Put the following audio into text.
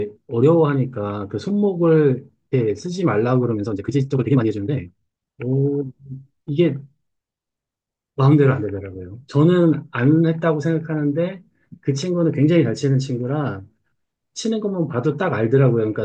어려워하니까 그 손목을 이렇게 쓰지 말라고 그러면서 이제 그 지적을 되게 많이 해주는데 오, 이게 마음대로 안 되더라고요. 저는 안 했다고 생각하는데 그 친구는 굉장히 잘 치는 친구라 치는 것만 봐도 딱 알더라고요.